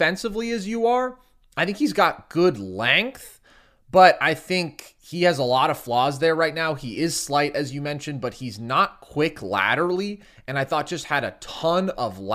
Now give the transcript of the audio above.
defensively as you are. I think he's got good length. But I think he has a lot of flaws there right now. He is slight, as you mentioned, but he's not quick laterally. And I thought just had a ton of